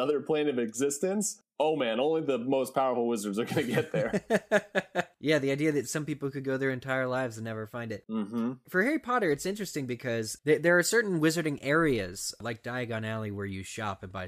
another plane of existence oh man, only the most powerful wizards are going to get there. yeah, the idea that some people could go their entire lives and never find it. Mm-hmm. For Harry Potter, it's interesting because th- there are certain wizarding areas, like Diagon Alley, where you shop and buy